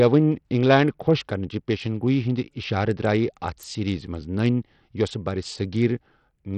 دیوٕنۍ England خۄش کرنٕچہِ پیشنگوٗیی ہٕندِ اِشارٕ درٛایہ اتھ سیریزِ منز نٔنۍ، یۄسہٕ برِ صغیٖرٕ